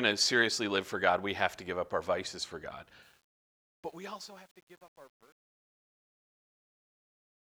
to seriously live for God, we have to give up our vices for God. But we also have to give up our virtues for God, too.